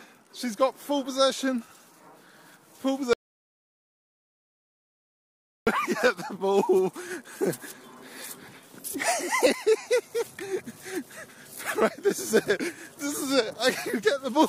She's got full possession. Full possession. going to get the ball. right, this is it. This is it. I can get the ball